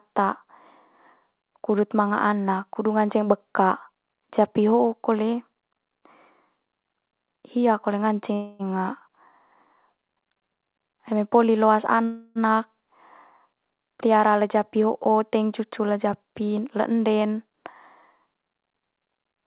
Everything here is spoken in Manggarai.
ata kudut manga anak kudut nganceng beka. Japi ho kole hia kole nganceng eme poli loas anak pelihara le japi ho'o teing cucu le japi'n, le ende'n.